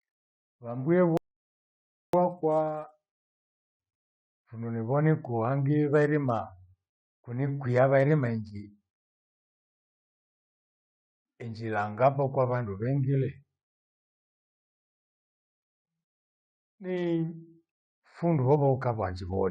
Vambwiwe wakwa, fundu nivoni kuhangi vairima kuni kwiya vairima inji- injilanga foo Kwa randu vengi lee. Ni fundo vavooka vanjironi,